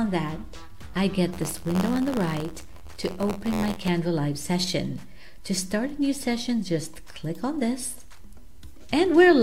on that, I get this window on the right to open my Canva Live session. To start a new session, just click on this and we're